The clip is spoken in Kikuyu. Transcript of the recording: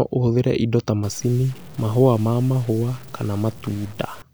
ũhũthĩre indo ta macini, mahũa ma mahũa, kana matunda.